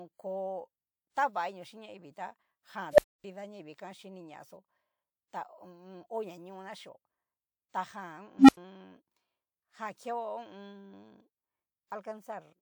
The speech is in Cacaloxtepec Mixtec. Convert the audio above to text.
kó tavainio xhín ñaivii tá jan nida ñaivii kan xhini ñaxó a ho o on. ho ñañoná xhió, ta jan hu un. jan keo hu u un. alcalzar